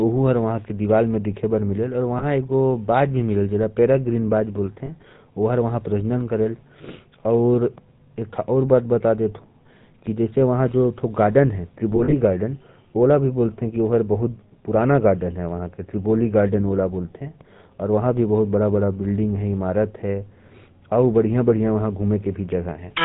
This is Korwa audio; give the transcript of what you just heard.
एक बढ़िया पर्यटन स्थल